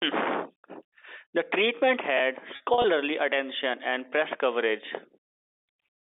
The treatment had scholarly attention and press coverage.